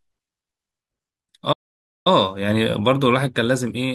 اه يعني برضو الواحد كان لازم ايه